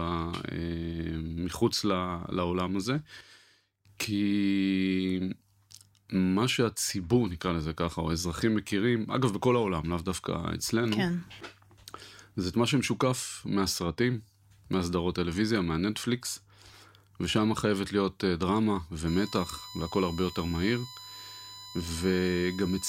מחוץ לעולם הזה, כי מה שהציבור, נקרא לזה ככה, או אזרחים מכירים, אגב בכל העולם, לאו דווקא אצלנו, כן. זה את מה שמשוקף מהסרטים, מהסדרות טלוויזיה, מהנטפליקס, ושם חייבת להיות אה, דרמה ומתח והכל הרבה יותר מהיר, וגם